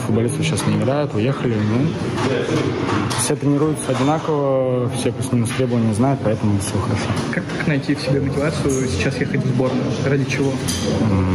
футболистов сейчас не играют, уехали. Ну, все тренируются одинаково, все плюс-минус требования знают, поэтому все хорошо. Как найти в себе мотивацию сейчас ехать в сборную? Ради чего?